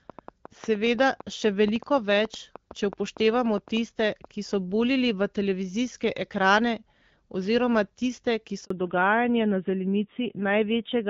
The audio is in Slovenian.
Seveda še veliko več, če upoštevamo tiste, ki so buljili v televizijske ekrane oziroma tiste, ki so dogajanje na zelenici največjega